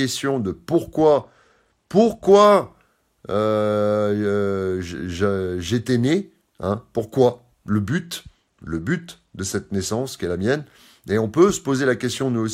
question de pourquoi, pourquoi euh, euh, j'étais né, hein. pourquoi le but, le but de cette naissance qui est la mienne. Et on peut se poser la question, nous